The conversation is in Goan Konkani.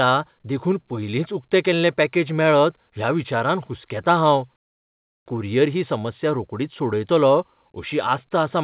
देखून पयलींच उकतें केल्लें पॅकेज मेळत ह्या विचारान हुसकेतां हांव. कुरियर ही समस्या रोखडीच सोडयतलो अशी आस्त आसा